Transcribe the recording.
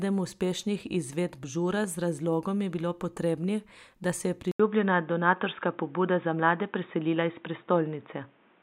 uspešnih izvedb Žura z razlogom je bilo potrebnih, da se je priljubljena donatorska pobuda za mlade preselila iz prestolnice.